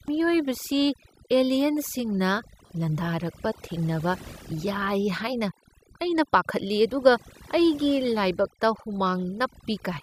ꯃꯤꯑꯣꯏꯕꯁꯤ ꯑꯂꯤꯌꯟꯁꯤꯡꯅ ꯂꯥꯟꯗꯔꯛꯄ ꯊꯦꯡꯅꯕ ꯌꯥꯏ ꯍꯥꯏꯅ ꯑꯩꯅ ꯄꯥꯈꯠꯂꯤ ꯑꯗꯨꯒ ꯑꯩꯒꯤ ꯂꯥꯏꯕꯛꯇ ꯍꯨꯃꯥꯡ ꯅꯞꯄꯤ ꯀꯥꯏ꯫